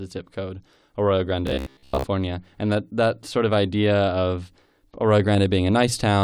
the zip code, Arroyo Grande, California. And that, that sort of idea of Arroyo Grande being a nice town